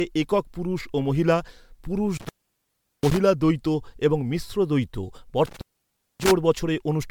একক পুরুষ ও মহিলা, পুরুষ মহিলা দ্বৈত এবং মিশ্র দ্বৈত, বিজোড় বছরে অনুষ্ঠিত